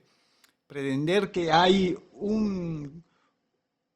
pretender que hay un